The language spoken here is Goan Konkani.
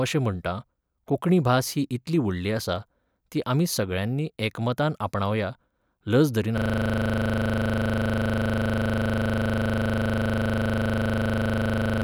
अशें म्हणटां, कोंकणी भास ही इतली व्हडली आसा, ती आमी सगळ्यांनी एकमतान आपणावया, लज धरिनासतना.